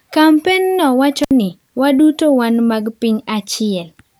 Kampenno wacho ni: "waduto wan mag piny achiel".